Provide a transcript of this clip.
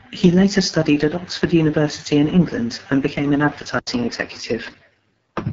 He later studied at Oxford University in England and became an advertising executive.